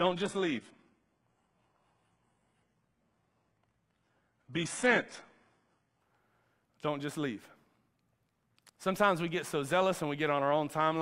don't just leave. Be sent, don't just leave. Sometimes we get so zealous and we get on our own timelines